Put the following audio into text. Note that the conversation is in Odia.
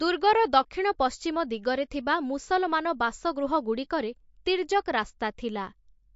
ଦୁର୍ଗର ଦକ୍ଷିଣ ପଶ୍ଚିମ ଦିଗରେ ଥିବା ମୁସଲମାନ ବାସଗୃହଗୁଡ଼ିକରେ ତିର୍ଯ‌କ୍ ରାସ୍ତା ଥିଲା ।